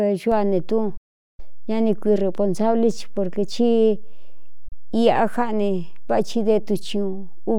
xú a ne tú ñá ni kui responsablí i porkɨ chí iꞌa jáꞌa ne vachi de tuchi ñu uvi